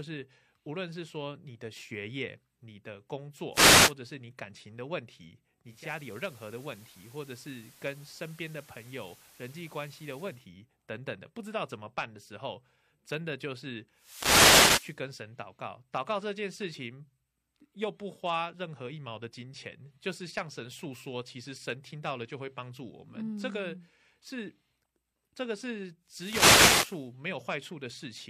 是无论是说你的学业、你的工作。或者是你感情的问题，你家里有任何的问题，或者是跟身边的朋友人际关系的问题等等的，不知道怎么办的时候，真的就是去跟神祷告。祷告这件事情又不花任何一毛的金钱，就是向神诉说，其实神听到了就会帮助我们。这个是这个是只有好处没有坏处的事情。